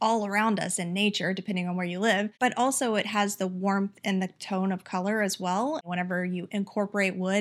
all around us in nature, depending on where you live, but also it has the warmth and the tone of color as well. Whenever you incorporate wood,